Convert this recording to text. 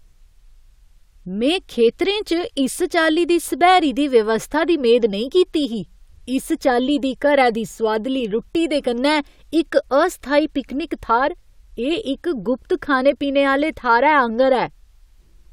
में खेतरें च इस चाल्ली दी सब्हैरी दी व्यवस्था दी मेद नेईं कीती ही, इस चाल्ली दी घरै दी सोआदली रुट्टी दे कन्नै इक अस्थाई पिकनिक थाह्‌र! एह् इक गुप्त खाने पीने आह्‌ले थाह्‌रै आंह्‌गर ऐ!